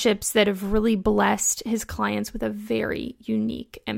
hardships that have really blessed his clients with a very unique